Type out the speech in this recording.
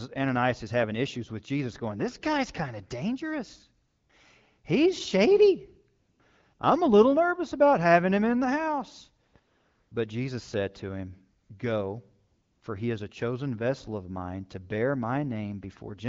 Ananias is having issues with Jesus, going, This guy's kind of dangerous. He's shady. I'm a little nervous about having him in the house. But Jesus said to him, Go, for he is a chosen vessel of mine to bear my name before